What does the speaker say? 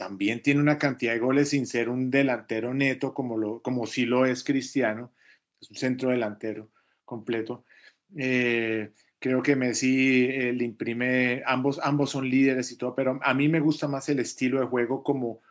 también tiene una cantidad de goles sin ser un delantero neto como, lo, como sí lo es Cristiano, es un centro delantero completo. Eh, Creo que Messi eh, le imprime, ambos, ambos son líderes y todo, pero a mí me gusta más el estilo de juego como